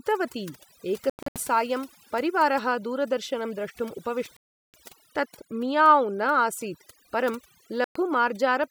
कृतवती। एकस्मिन् सायं, परिवारः दूरदर्शनं द्रष्टुं उपविष्टाः। तत् मियाव्ँ न आसीत्। परं लघु